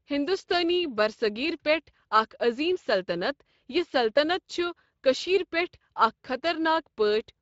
ہندُستٲنی بَرِصٔغیٖر پؠٹھ اَکھ عٔظیٖم سَلطَنَت یہِ سَلطَنَت چُھ کٔشِیر پؠٹھ اَکھ خطرناک پٲٹھؠ